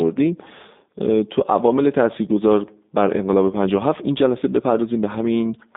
بردیم تو عوامل تاثیرگذار بر انقلاب 57 این جلسه بپردازیم به همین